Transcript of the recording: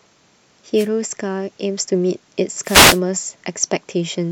Hiruscar aims to meet its customers' expectations